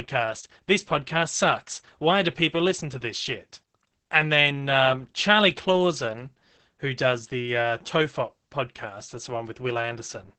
podcast? This podcast sucks. Why do people listen to this shit? And then um, Charlie Clausen who does the uh, Tofop podcast. That's the one with Wil Anderson.